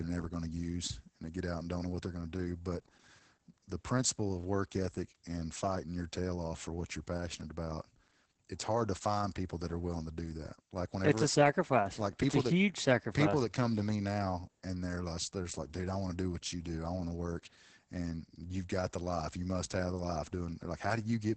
never going to use, and they get out and don't know what they're going to do. But the principle of work ethic and fighting your tail off for what you're passionate about it's hard to find people that are willing to do that. Like whenever it's a sacrifice, like people, it's a that, huge sacrifice. People that come to me now and they're like, dude, I want to do what you do. I want to work and you've got the life. You must have the life. Doing they're like, how do you get